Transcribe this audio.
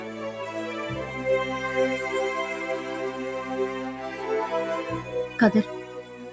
கதிர்